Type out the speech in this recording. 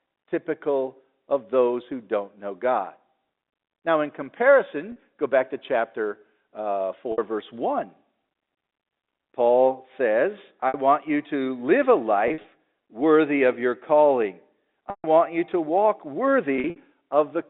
typical of those who don't know God. Now, in comparison, go back to chapter uh, 4, verse 1. Paul says, I want you to live a life worthy of your calling. want you to walk worthy of the